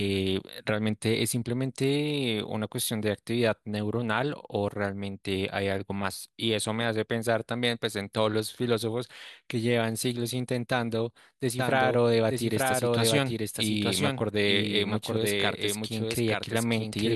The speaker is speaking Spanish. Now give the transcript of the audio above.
realmente es simplemente una cuestión de actividad neuronal o realmente hay algo más. Y eso me hace pensar también pues en todos los filósofos que llevan siglos intentando descifrar o debatir esta situación. Y me acordé eh, mucho de Descartes, quien creía que la mente y el